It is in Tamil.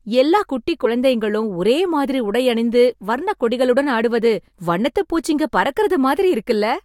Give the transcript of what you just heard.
எல்லா குட்டிக் குழந்தைங்களும் ஒரே மாதிரி உடையணிந்து வர்ணக் கொடிகளுடன் ஆடுவது, வண்ணத்துப் பூச்சிங்க பறக்கறது மாதிரி இருக்குல்ல...